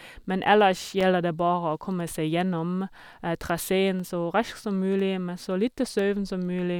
Men ellers gjelder det bare å komme seg gjennom traseen så raskt som mulig med så lite søvn som mulig.